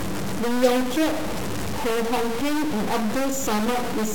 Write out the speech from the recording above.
Lee Yong Kiat Koh Hong Teng and Abdul Samad